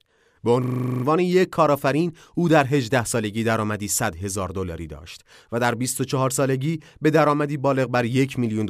به عنوان یک کارآفرین او در 18 سالگی درآمدی 100 هزار دلاری داشت و در 24 سالگی به درآمدی بالغ بر یک میلیون